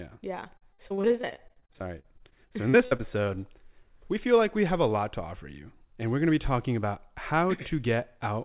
Yeah. Yeah. So what is it? Sorry. So in this episode, we feel like we have a lot to offer you, and we're going to be talking about how to get out